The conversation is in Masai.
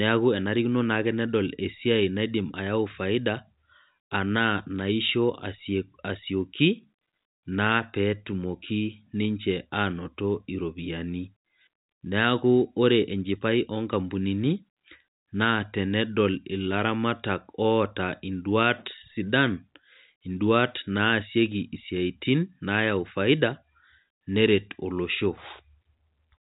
neeku enarikino naake nedol esiai naidim ayau faida anaa naisho asio asioki naa petumoki ninche anoto iropiyiani. Neaku ore enchipai onkampunini naa tenedol ilaramatak oota induat sidan , induat naasieki isiatin nayau faida neret olosho.